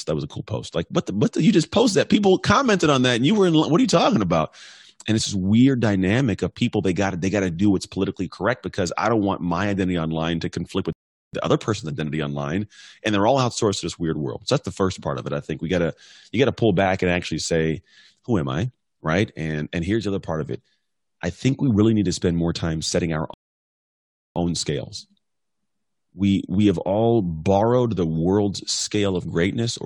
that was a cool post. Like what the what the, you just posted that? People commented on that, and you were in. What are you talking about?" and it's this weird dynamic of people they got they got to do what's politically correct because i don't want my identity online to conflict with the other person's identity online and they're all outsourced to this weird world so that's the first part of it i think we got to you got to pull back and actually say who am i right? And and here's the other part of it. I think we really need to spend more time setting our own scales. We we have all borrowed the world's scale of greatness or